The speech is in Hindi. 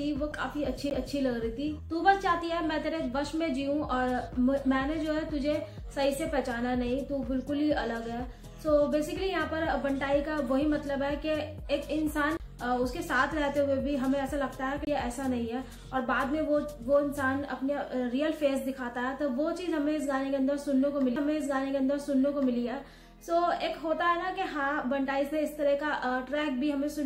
थी वो काफी अच्छी लग रही थी तू बस चाहती है मैं तेरे वश में जीऊँ और मैंने जो है तुझे सही से पहचाना नहीं तू बिल्कुल ही अलग है सो so, बेसिकली यहाँ पर बंटाई का वही मतलब है कि एक इंसान है उसके साथ रहते हुए भी हमें ऐसा लगता है कि ये ऐसा नहीं है और बाद में वो वो इंसान अपने रियल फेस दिखाता है तो वो चीज़ हमें इस गाने के अंदर सुनने को मिली है सो so, एक होता है ना कि हाँ बंटाई से इस तरह का ट्रैक भी हमें